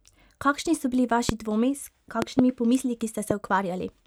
Kakšni so bili vaši dvomi, s kakšnimi pomisleki ste se ukvarjali?